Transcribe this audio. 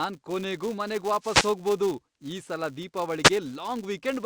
ನಾನ್ ಕೊನೆಗೂ ಮನೆಗ್ ವಾಪಸ್ ಹೋಗ್ಬೋದು. ಈ ಸಲ ದೀಪಾವಳಿಗೆ ಲಾಂಗ್ ವೀಕೆಂಡ್